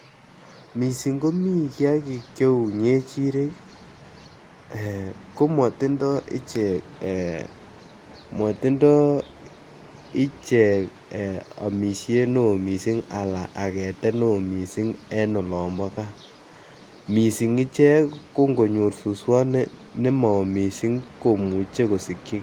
missing komii kiagik che uu ngechirek ii ee komotindo ichek motindo ichek omishet ne oo missing ala agetet ne oo missing en olombo gaa, missing ichek ko ngonyor suswot nemo oo missing komuche kosigyi